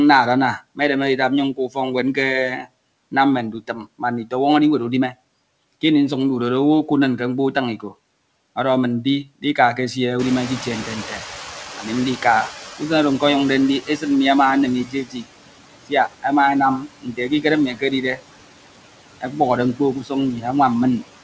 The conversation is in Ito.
nnada ana medemede idap nnyun nka ufok nwed nnam mme nditim mak nditonwon ediwed udime kini nsuk ndude do. owu okud nin ke mkpo ufin iko odoho min di dika kesie udime kitie nte nte. ami ndika. usen oro. nkonyimde ndi. esid mmi ama enem eti eti siak amanam nte ekikere mmi ekedike okpukhode mkpo k'usun mmi. anwam min.